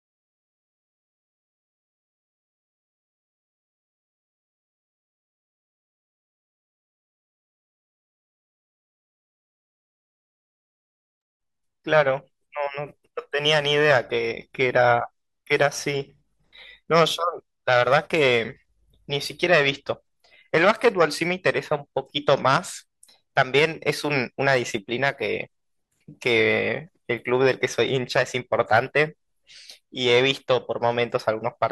Claro, no, no, no tenía ni idea que, que era, que era así. No, yo la verdad que ni siquiera he visto. El básquetbol sí me interesa un poquito más. También es un- una disciplina que, que el club del que soy hincha es importante y he visto por momentos algunos